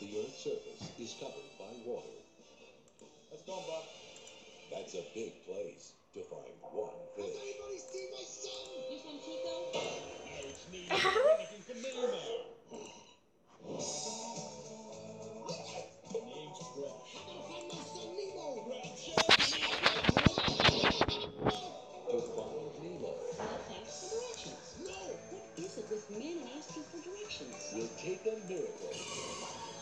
That's a big place to find one fish. anybody see my son? You from Chico? Name's Crush. I gotta find my son Nemo. Oh, Nemo. for directions. No, what is it with men asking for directions? Will take a miracle.